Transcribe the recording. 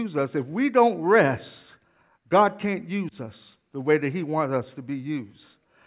us. If we don't rest, God can't use us the way that he wants us to be used.